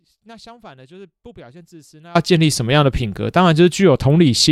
要建立什么样的品格？当然就是具有同理心